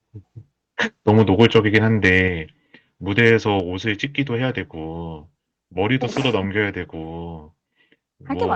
너무 노골적이긴 한데 무대에서 옷을 찢기도 해야 되고 머리도 쓸어 넘겨야 되고 할게뭐